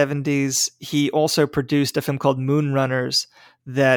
70s he also produced a film called moon runners that